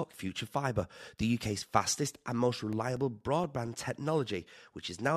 Future Fibre, the UK's fastest and most reliable broadband technology, which is now